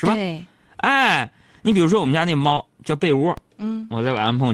是吧？对。哎，你比如说我们家那猫叫被窝，嗯，我在晚上朋友